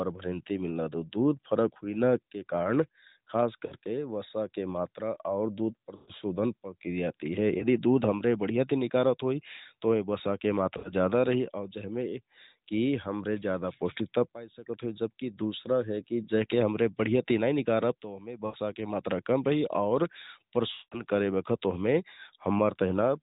जनावरभरिन ति मिलना दुध । दुध फरक हुइनाके कारण खास करके वसाके मात्र आउ दुध प्रशोधनके प्रक्रियाति हे । यदि दुध बढियाति निकारत होइ तौ बसाके मात्रा ज्यादा रहि आउर जेहमे यि हमरे ज्यादा पौष्टिकता जेदा पाइ सिकत होइ । जबकि दुसरा हे कि यहके हमरे बढियाति नाइ निकारब तौ बसाके मात्रा कम रहि आउर प्रशोधन करे बखत ओहमे हम्मर तहिना